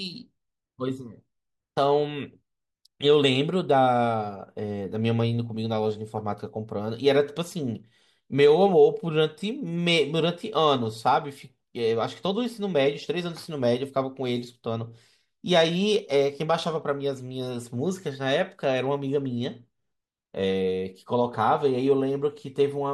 Pois é. Eu lembro da, é, da minha mãe indo comigo na loja de informática comprando. E era tipo assim, meu amor durante, me- durante anos, sabe? Fi- é, Eu acho que todo o ensino médio, os três anos do ensino médio, eu ficava com ele escutando. E aí, é, quem baixava pra mim as minhas músicas na época era uma amiga minha, é, que colocava. E aí eu lembro que teve uma,